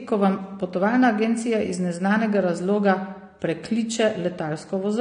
ko vam potovalna agencija iz neznanega razloga prekliče letalsko